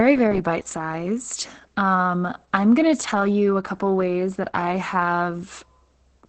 very bite sized. Um, I'm going to tell you a couple ways that I have